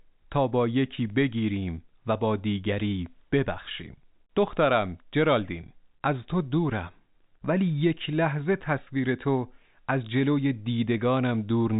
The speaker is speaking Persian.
تا با یکی بگیریم و با دیگری ببخشیم دخترم جرالدین از تو دورم ولی یک لحظه تصویر تو از جلوی دیدگانم دور